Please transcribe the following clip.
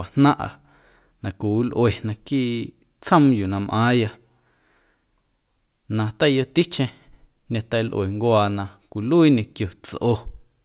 wajnaⁿꞌa na cwiwilꞌue naquiiꞌ tsjoom yuu na mꞌaaⁿya na teiyoticheⁿ ñeteilꞌue ncuaa na cwiluii ñequio tsꞌo